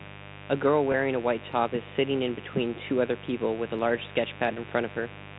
A girl wearing a white top is sitting in between two other people with a large sketchpad in front of her